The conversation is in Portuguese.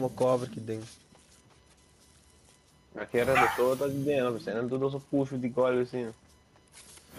uma cover que tem. Aqui era de toda tá de dentro, você não todo o puxo de gole assim.